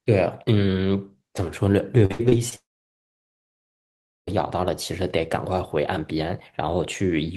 对啊，嗯，怎么说略略微危险咬到了，其实得赶快回岸边，然后去医